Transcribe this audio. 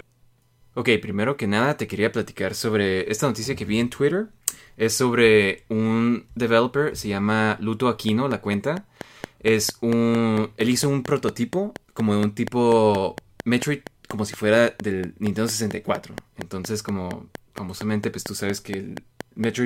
hoy. Ok, primero que nada te quería platicar sobre esta noticia que vi en Twitter. Es sobre un developer, se llama Luto Aquino, la cuenta. Es un... Él hizo un prototipo como de un tipo Metroid, como si fuera del Nintendo 64. Entonces, como famosamente, pues tú sabes que Metroid